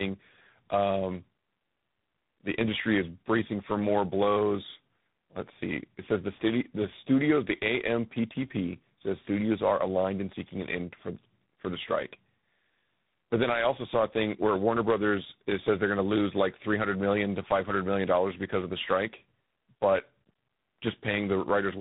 Um, the industry is bracing for more blows. Let's see. It says the city, the studios, the AMPTP says studios are aligned in seeking an end for for the strike. But then I also saw a thing where Warner Brothers says they're going to lose like 300 million to 500 million dollars because of the strike, but just paying the writers